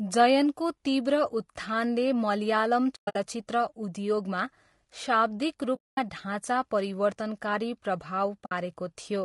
जयनको तीव्र उत्थानले मलयालम चलचित्र उद्योगमा शाब्दिक रूपमा ढाँचा परिवर्तनकारी प्रभाव पारेको थियो।